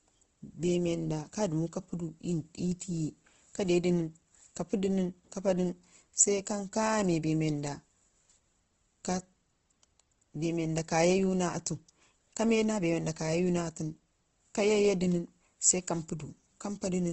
bee wanda ka kai yayu naa atu, ka yayadu nen,